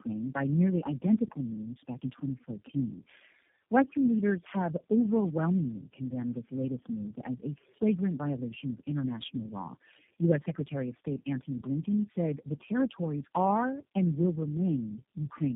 Ukraine, by nearly identical means back in 2014. Western leaders have overwhelmingly condemned this latest move as a flagrant violation of international law. U.S. Secretary of State Antony Blinken said the territories are and will remain Ukrainian.